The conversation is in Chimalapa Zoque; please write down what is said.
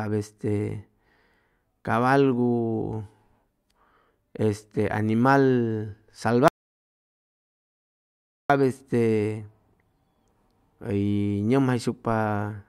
cap este cap algu este animal salbaje cap este hʉy hʉy nʉmjayshucpa